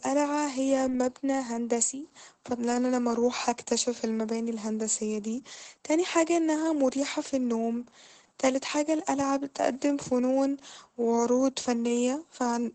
القلعة هي مبنى هندسي ف ل- انا لما اروح هكتشف المباني الهندسية دي تاني حاجة انها مريحة ف النوم تالت حاجة القلعة بتقدم فنون وعروض فنية ف ع-